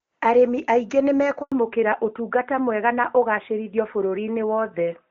Arĩmi aingĩ nĩmekwamũkĩra ũtungata mwega na ũgacĩrithĩtio bũrũri-inĩ wothe